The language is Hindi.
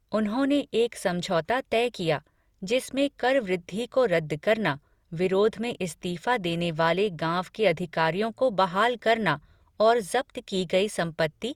उन्होंने एक समझौता तय किया जिसमें कर वृद्धि को रद्द करना, विरोध में इस्तीफ़ा देने वाले गाँव के अधिकारियों को बहाल करना और जब्त की गई संपत्ति